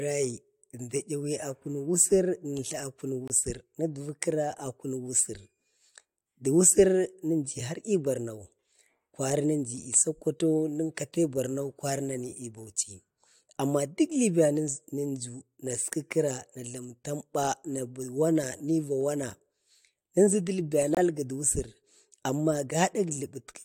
ibrahim, əmda yawuya a kunuk usur, nətla a kunuk usur, nədvə kəra a kunu usur, da usur nəji har i barno kwari nəjji i sakkwato kwari nən katau barno, kwari nani i bauchi. amma dək libiya nunju naskə kəra. na jlami tamba. nabi wana, ni va wana nənʒu da nalga da usur amma gada